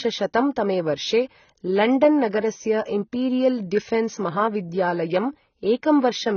नवदशशतं तमे वर्षे, लण्डन् नगरस्य इम्पीरियल् डिफेन्स् महाविद्यालयम् एकं वर्षं